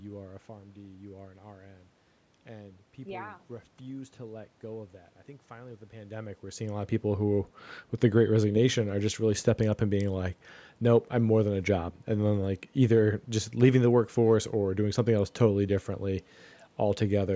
you are a PharmD, you are an RN, and people yeah. refuse to let go of that. I think finally with the pandemic, we're seeing a lot of people who, with the Great Resignation, are just really stepping up and being like, "Nope, I'm more than a job," and then like either just leaving the workforce or doing something else totally differently altogether.